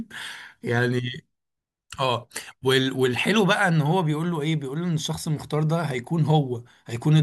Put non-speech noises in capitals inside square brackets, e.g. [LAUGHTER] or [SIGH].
[LAUGHS] يعني اه وال- والحلو بقى ان هو بيقول له ايه بيقول له ان الشخص المختار ده هيكون هو هيكون